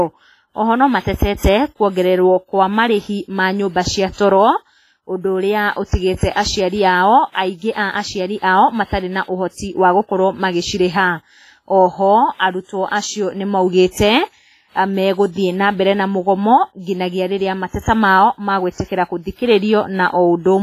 O ho no matetete kuongererwo kwa marĩhi ma nyũmba cia toro ũndũ ũrĩa ũtigĩte aciari ao aingĩ a aciari ao matarĩ ha ũhoti wa gũkorwo magĩcirĩha. O ho arutwo acio nĩ moigĩte megũthiĩ na mbere na mũgomo nginyagia rĩrĩa mateta mao magwĩtĩkĩra gũthikĩrĩrio na o ũndũ